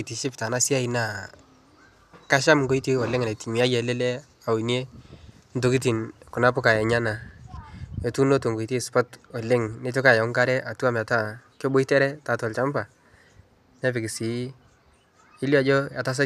Etiship tenaa siai naa kasham koitoi ooleng naitumiai ele lee aunie tokitin kuna puka enyena, etuno te koitoi supat oooleng, nitoki ayau nkare atua metaa keboitare tiatua lchamba nepik si, kelio ajo etaasa